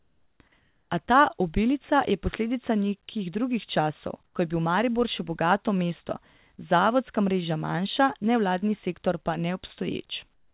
A ta obilica je posledica nekih drugih časov, ko je bil Maribor še bogato mesto, zavodska mreža manjša, nevladni sektor pa neobstoječ.